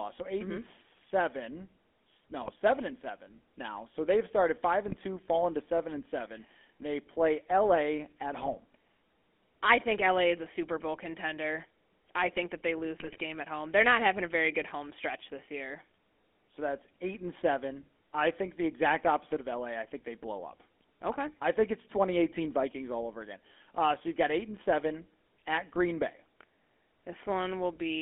loss. So 8 mm-hmm. and seven. No, seven and seven now. So they've started five and two, fallen to seven and seven. They play LA at home. I think LA is a Super Bowl contender. I think that they lose this game at home. They're not having a very good home stretch this year. So that's eight and seven. I think the exact opposite of LA. I think they blow up. Okay. I think it's 2018 Vikings all over again. Uh, so you've got eight and seven at Green Bay. This one will be